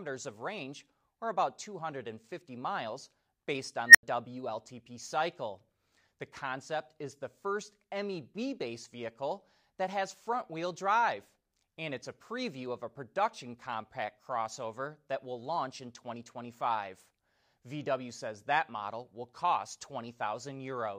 of range, or about 250 miles, based on WLTP cycle. The concept is the first MEB based vehicle that has front wheel drive, and it's a preview of a production compact crossover that will launch in 2025. VW says that model will cost 20,000 euros.